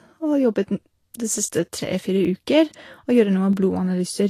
Og jobbet n de siste tre fire uker å gjøre noen blodanalyser.